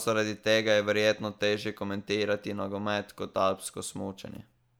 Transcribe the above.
zaradi tega je verjetno težje komentirati nogomet kot alpsko smučanje.